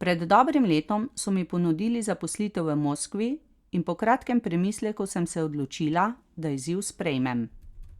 Pred dobrim letom so mi ponudili zaposlitev v Moskvi in po kratkem premisleku sem se odločila, da izziv sprejmem.